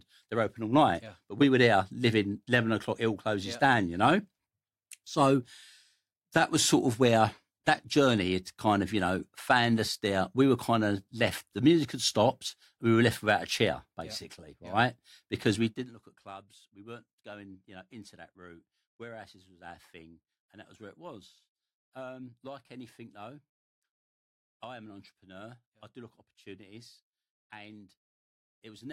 they're open all night. Yeah. But we were there living 11 o'clock, all closes yeah. down, you know. So that was sort of where that journey it kind of, you know, fanned us out. We were kind of left, the music had stopped. We were left without a chair, basically, yeah. right? Yeah. Because we didn't look at clubs. We weren't going, you know, into that route. Warehouses was our thing, and that was where it was. Um, like anything, though, I am an entrepreneur. Yeah. I do look at opportunities, and it was